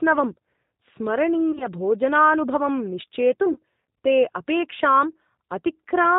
अवाप्नवम्। स्मरणीयभोजनानुभवं निश्चेतुं ते अपेक्षाम् अतिक्रामन्ति।